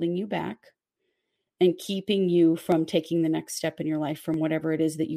you back and keeping you from taking the next step in your life from whatever it is that you